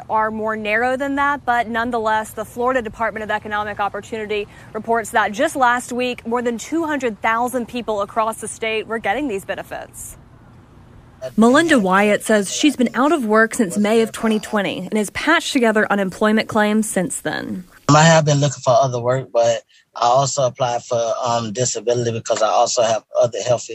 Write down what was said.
are more narrow than that, but nonetheless, the Florida Department of Economic Opportunity reports that just last week, more than 200,000 people across the state were getting these benefits. Melinda Wyatt says she's been out of work since May of 2020 and has patched together unemployment claims since then. Um, I have been looking for other work, but I also applied for um, disability because I also have other health